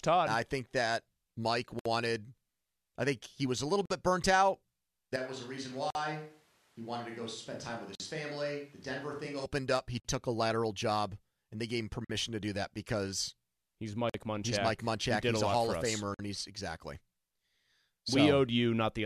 Todd. I think that Mike wanted, I think he was a little bit burnt out. That was a reason why. He wanted to go spend time with his family. The Denver thing opened up. He took a lateral job, and they gave him permission to do that because he's Mike Munchak. He's Mike Munchak. He he's a, a Hall of Famer, and he's exactly. So, we owed you, not the